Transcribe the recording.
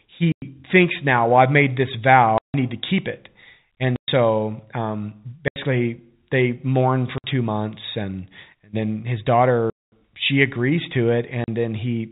he thinks now, well, I've made this vow, need to keep it. And so um, basically, they mourn for two months, and, and then his daughter, she agrees to it, and then he